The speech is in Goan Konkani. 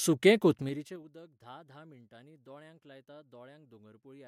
सुके कोथमिरेचें उदक धा धा मिनटांनी दोळ्यांक लायता दोळ्यांक दोंगरपुळी